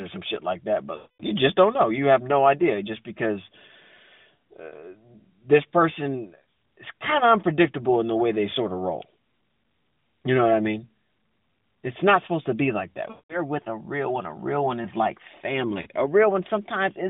or some shit like that, but you just don't know. You have no idea just because uh, this person is kind of unpredictable in the way they sort of roll. You know what I mean? It's not supposed to be like that. with a real one, a real one is like family. A real one sometimes is